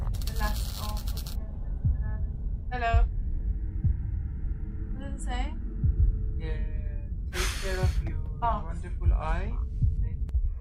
The last officer. Hello. What does it say? Yeah, take care of your oh. wonderful eye.